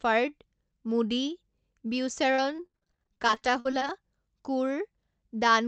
shepherd, mudi, Beauceron, Catahoula কুৰ,